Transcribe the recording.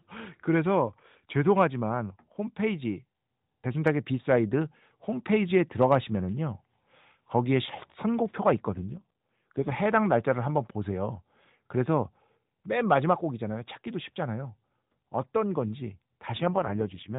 그래서 죄송하지만 홈페이지 배순탁의 비사이드 홈페이지에 들어가시면은요. 거기에 선곡표가 있거든요. 그래서 해당 날짜를 한번 보세요. 그래서 맨 마지막 곡이잖아요. 찾기도 쉽잖아요. 어떤 건지 다시 한번 알려주시면